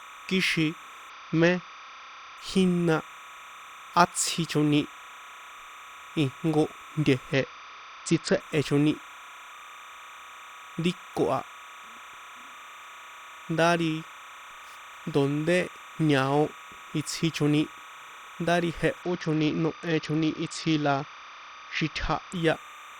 kixin mé jína ástjichoni ijnko nte̱je̱ tsíchréhe̱choni ri iko a ndá ri donde ñao itsjichoni nda ri jehóchoni nohechoni itsjila xítjahya